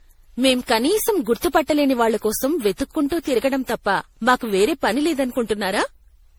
మేం కనీసం గుర్తు పట్టలేని వాళ్ళ కోసం వెతక్కుంటూ తిరగటం తప్ప మాకు వేరే పని లేదనుకుంటున్నారా?